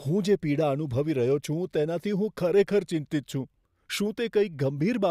હું જે પીડા અનુભવી રહ્યો છું, તેનાથી હું ખરેખર ચિંતિત છું. શું તે કંઈક ગંભીર